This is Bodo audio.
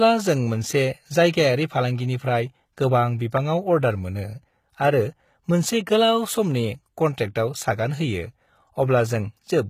जों मोनसे जायगायारि फालांगिनिफ्राय गोबां बिबाङाव अर्डार मोनो आरो मोनसे गोलाव समनि कन्ट्रेक्टआव सागान होयो, अब्ला जों